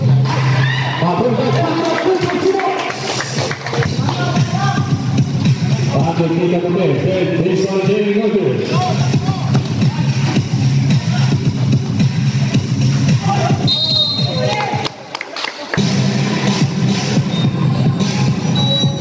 jockey captain, third, Nissan J. Nagu.